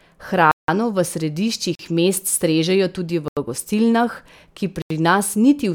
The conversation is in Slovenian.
Hrano v središčih mest strežejo tudi v gostilnah, ki pri nas niti v